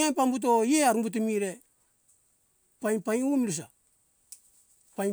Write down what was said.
pambuto ie arumbuto mire paipai mirisa